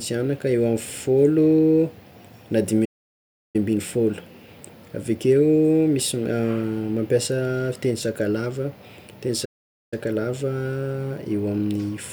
fiten-tsihanaka eo amy fôlo na dimy ambin'ny fôlo, avekeo misy mampiasa fiteny Sakalava teny Sakalava eo amin'ny